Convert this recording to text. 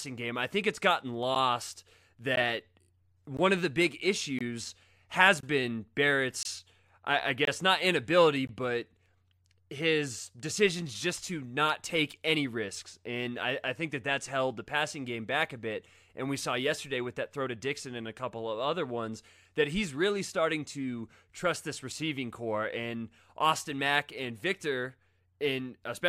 game, I think it's gotten lost that one of the big issues has been Barrett's, I, I guess, not inability, but his decisions just to not take any risks. And I, I think that that's held the passing game back a bit. And we saw yesterday with that throw to Dixon and a couple of other ones that he's really starting to trust this receiving corps. And Austin Mack and Victor, and